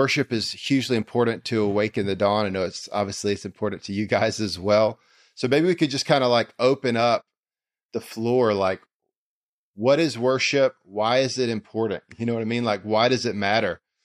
worship is hugely important to awaken the dawn i know it's obviously it's important to you guys as well so maybe we could just kind of like open up the floor like what is worship why is it important you know what i mean like why does it matter